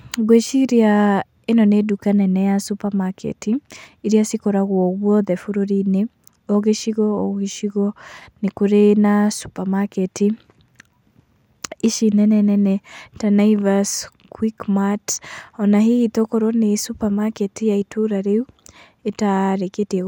Ngwĩciria ĩno nĩ nduka nene ya supermarket i iria cikoragwo guothe bũrũrinĩ, o gĩcigo o gĩcigo nĩ kũrĩ na supermarket i ici nene nene ta Naivash, Quickmart ona hihi ona akorwo nĩ supermarket i ya itũra rĩu ĩtarĩkĩtie